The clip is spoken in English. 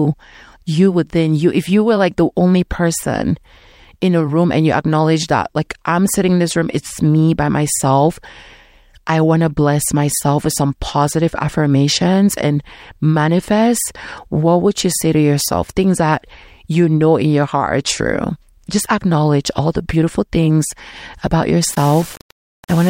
you within you. If you were like the only person in a room and you acknowledge that, like, I'm sitting in this room, it's me by myself. I want to bless myself with some positive affirmations and manifest. What would you say to yourself? Things that you know in your heart are true. Just acknowledge all the beautiful things about yourself. I want